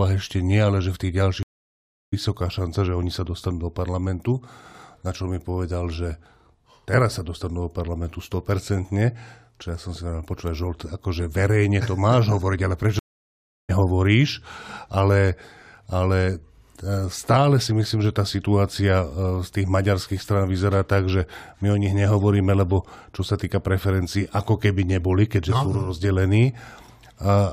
ešte nie, ale že v tých ďalších, vysoká šanca, že oni sa dostanú do parlamentu. Na čo mi povedal, že teraz sa dostanú do parlamentu 100%, čo ja som si povedal, počúvaj, Žolt, akože verejne to máš hovoriť, ale prečo hovoríš? Ale, ale Eh, stále si myslím, že tá situácia eh, z tých maďarských strán vyzerá tak, že my o nich nehovoríme, lebo čo sa týka preferencií, ako keby neboli, keďže sú rozdelení. Eh,